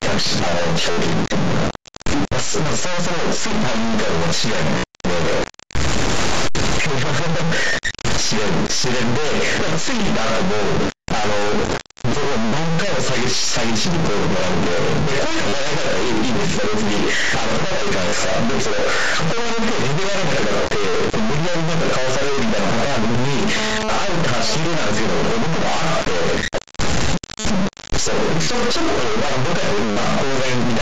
タクシー、あの、飛行機。まあ、そまずそもそも、ついタイミングからもう試練で、いや試練、試練で、でも着いた後も、あの、僕も何回も詐欺師、詐欺師に声かけられて、で、声かけられなかったらいい、いいんですよ、別に。あの、こたたりじゃないですか。でもその、囲まれて逃げられなくなって、で、無理やりなんかかわされるみたいなパターンに、あうって話聞いてたんですけど、いや僕も会って、そう。で、ちょ、ちょっと、あの、僕たち、まあ、当然、見た